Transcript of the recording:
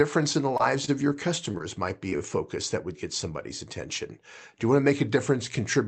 difference in the lives of your customers might be a focus that would get somebody's attention. Do you want to make a difference contributing